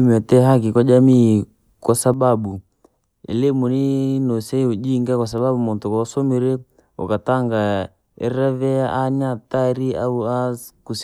yatite hadhi kwa jamii, kwasababu elimu ni nusea ujinga, kwasababu muntu wasomire, ukatanga, iravia aha ni hatari au ahaa si